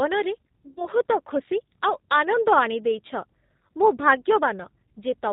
ଜୀବନରେ ବହୁତ ଖୁସି ଆଉ ଆନନ୍ଦ ଆଣିଦେଇଛ । ମୁଁ ଭାଗ୍ୟବାନ ଯେ